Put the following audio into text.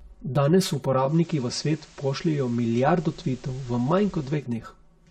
Danes uporabniki v svet pošljejo milijardo tvitov v manj kot dveh dneh.